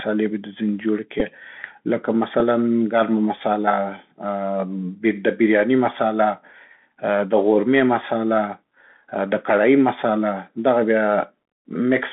مسالې به دې ځنې جوړې کې. لکه مثلن ګرمه مساله؛ د برياني مساله؛ د غورمې مساله؛ د کړايي مساله؛ دغه بیا مېکس